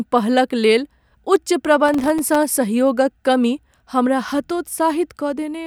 पहलक लेल उच्च प्रबन्धनसँ सहयोगक कमी हमरा हतोत्साहित कऽ देने